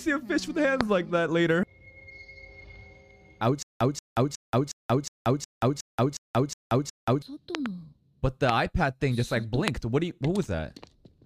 see a fish with hands like that later? Outside But the iPad thing just like blinked. What do you what was that?